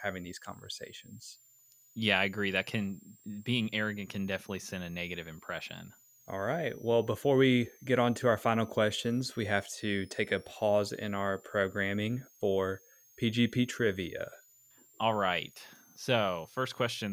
having these conversations. Yeah, I agree. That can eh, being arrogant can definitely send a negative impression. All right. Well, before we get on to our final questions, we have to take a pause in our programming for PGP trivia. All right. So, first question's